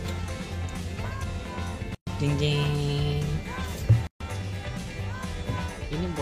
jeng jeng ini